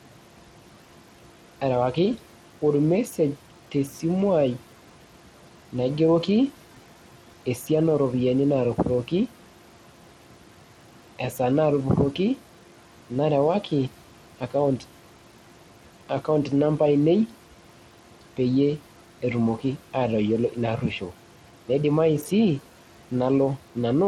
arewaki ormesej tesimu ai, najoki esiana oropiyiani natupurroki, esaa natupurroki, narewaki akaunt number ainei, peyie etumoki atayiolo inaarruoshuo. Neidimayu si, nalo nanu